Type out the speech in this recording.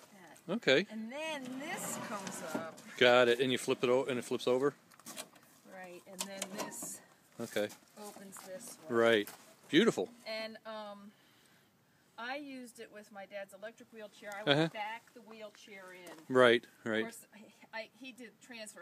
Okay. And then this comes up. Got it. And you flip it over, and it flips over. Right, and then this. Okay. Opens this one. Right. Beautiful. And um, I used it with my dad's electric wheelchair. I uh -huh. back the wheelchair in. Right. Right. Of Course, I, I, he did transfer.